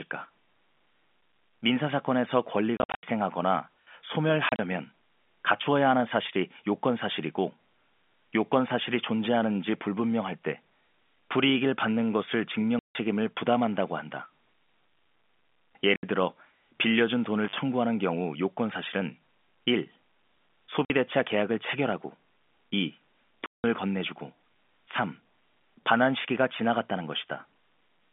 무엇일까? 민사사건에서 권리가 발생하거나 소멸하려면 갖추어야 하는 사실이 요건 사실이고 요건 사실이 존재하는지 불분명할 때 불이익을 받는 것을 증명 책임을 부담한다고 한다. 예를 들어 빌려준 돈을 청구하는 경우 요건 사실은 1. 소비대차 계약을 체결하고 2. 돈을 건네주고 3. 반환 시기가 지나갔다는 것이다.